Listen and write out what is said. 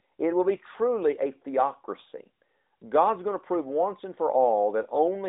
It will be truly a theocracy. God's going to prove once and for all that only